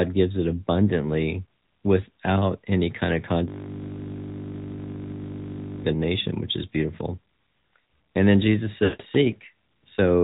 gives it abundantly without any kind of condemnation, which is beautiful. And then Jesus says, Seek. So